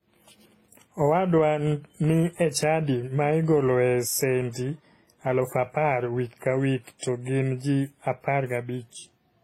Owadwa ni e chadi ma igoloe sendi 10,000 wik ka wik to gin ji 15